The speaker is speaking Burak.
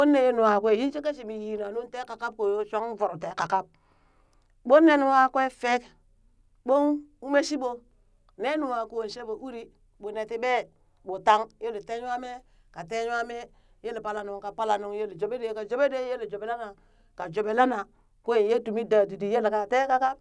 ne ye nwa kwe, yin shi kaa shimi yina nuu tee ka kap ko yo, shong ung voro te kakap, ɓoon ne nunwa kwee fek, ɓon umen shiɓoo nee nuwa kon she ɓoon uri ɓo nee tii ɓee ɓo tang, yele tee nywamee ka te nwa mee, yele pala nuŋ ka papale, yele jubee ɗee ka juɓe dee, yel ka jwoɓee lana ka jwoɓee lana, kwe yee tumi dadidi, yelka tee ka kap